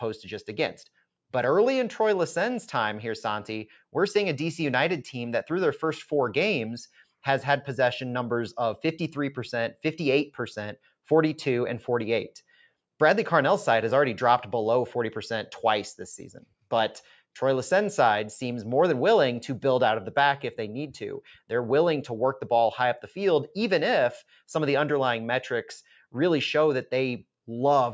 opposed to just against. But early in Troy Lesesne's time here, Santi, we're seeing a DC United team that through their first four games has had possession numbers of 53%, 58%, 42, and 48. Bradley Carnell's side has already dropped below 40% twice this season, but Troy Lesesne's side seems more than willing to build out of the back if they need to. They're willing to work the ball high up the field, even if some of the underlying metrics really show that they love